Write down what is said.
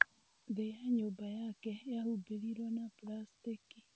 Thĩ ya nyũmba yake yahumbĩrirwo na prastiki.